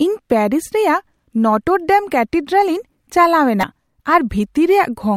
ᱤᱧ ᱯᱮᱨᱤᱥ ᱨᱮᱭᱟᱜ Notre Dame cathedral ᱤᱧ ᱪᱟᱞᱟᱣ ᱮᱱᱟ ᱟᱨ ᱵᱷᱤᱛᱤᱨ ᱨᱮᱭᱟᱜ